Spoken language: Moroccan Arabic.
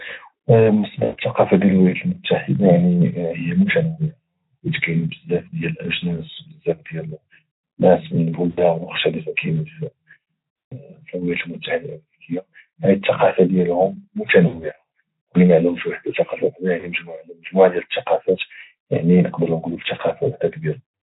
بالنسبه للثقافه ديال الولايات المتحده فهي متنوعه كاينين بزاف ديال الاجناس وكاينين بزاف ديال الناس من بلدان مختلفه كاينين في الولايات المتحده الامريكيه يعني الثقافه ديالهم متنوعه يعني ما عندهمش ثقافه واحده عندهم مجموعه من الثقافات يعني نقدروا نقولوا في الثقافه واحده كبيره